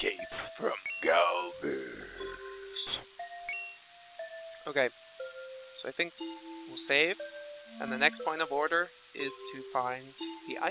escape from Galvis. Okay. So I think we'll save. And the next point of order is to find the